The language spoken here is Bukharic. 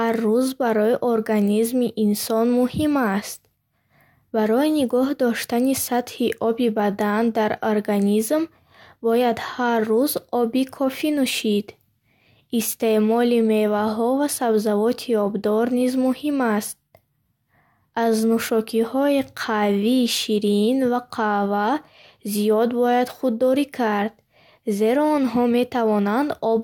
руз барои организми инсон муҳим аст. Барои нигоҳ доштани сатҳи оби бадан дар организм бояд ҳар рӯз оби кофӣ нӯшид. Истеъмоли меваҳо ва сабзавоти обдор низ муҳим аст. Аз нӯшокиҳои қавии ширин ва қаҳва зиёд бояд худдорӣ кард, зеро онҳо метавонанд